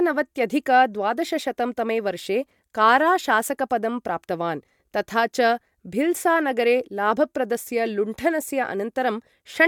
एकनवत्यधिक द्वादशशतं तमे वर्षे कारा शासकपदं प्राप्तवान्, तथा च भिल्सा नगरे लाभप्रदस्य लुण्ठनस्य अनन्तरं,